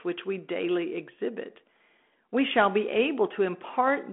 which we daily exhibit. We shall be able to impart